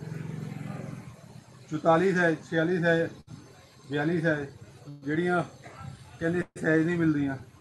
चौतालीस है छियालीस है बयालीस है जड़िया कहते साइज नहीं मिल रही